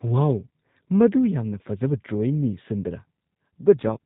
ꯋꯥꯎ! ꯃꯗꯨ ꯌꯥꯝꯅ ꯐꯖꯕ ꯗ꯭ꯔꯣꯋꯤꯡꯅꯤ ꯁꯨꯟꯗꯥꯔꯥ! Good job.